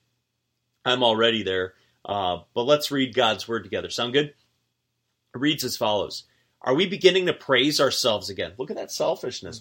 I'm already there. Uh, but let's read God's word together. Sound good? It reads as follows Are we beginning to praise ourselves again? Look at that selfishness,